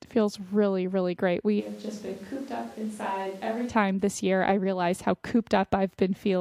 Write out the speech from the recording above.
feels really, really great. We have just been cooped up inside. Every time this year, I realize how cooped up I've been